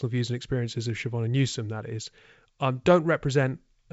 views and experiences of Chivona Newsome, that is, um, don't represent and